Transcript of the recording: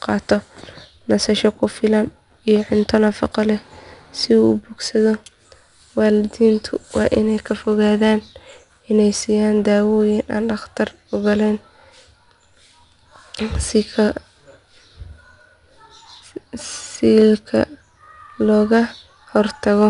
qaato nasasho ku filan iyo cunto nafaqo leh si uu u bogsado waalidiintu waa inay ka fogaadaan inay siiyaan daawooyin aan dhakhtar oggolaan siilka looga hortago